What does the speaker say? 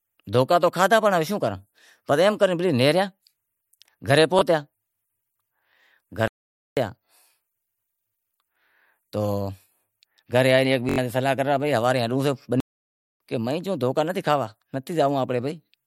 دھکا تو کادہا پر ہوے شوں کراں پسے ایم کرے بیلی نیہریا گھرے پوہتیا تو ہیکے بیزے سیں صلاح کرے رہیا کہ بیلی ہوارے ہلنڑو شے بنیئے کہ میں کہیو دھکا نتھی کھایا نتھی زائوں آپیں